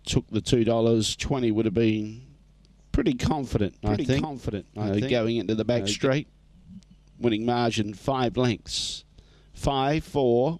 took the $2.20 would have been pretty confident, I think, uh, going into the back straight. Winning margin five lengths.